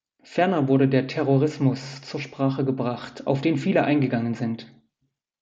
Ferner wurde der Terrorismus zur Sprache gebracht, auf den viele eingegangen sind.